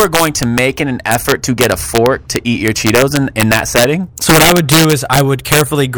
are going to make an effort to get a fork to eat your Cheetos in, in that setting? So, what I would do is I would carefully